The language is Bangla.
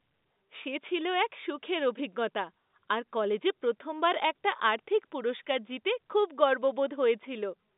সে ছিল এক সুখের অভিজ্ঞতা, আর কলেজে প্রথমবার একটা আর্থিক পুরস্কার জিতে খুব গর্ববোধ হয়েছিল।